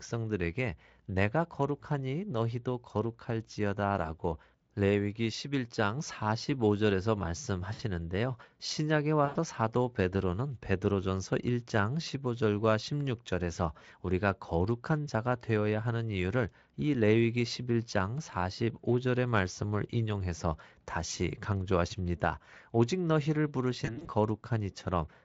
백성들에게 내가 거룩하니 너희도 거룩할지어다라고 레위기 11장 45절에서 말씀하시는데요. 신약에 와서 사도 베드로는 베드로전서 1장 15절과 16절에서 우리가 거룩한 자가 되어야 하는 이유를 이 레위기 11장 45절의 말씀을 인용해서 다시 강조하십니다. 오직 너희를 부르신 거룩한 이처럼